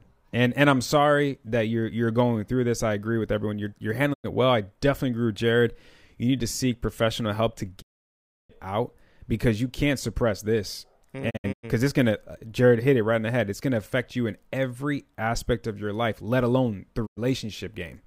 And and I'm sorry that you're you're going through this. I agree with everyone. You're you're handling it well. I definitely agree with Jared. You need to seek professional help to get out because you can't suppress this. Mm-hmm. And because it's gonna, uh, Jared hit it right in the head. It's gonna affect you in every aspect of your life, let alone the relationship game.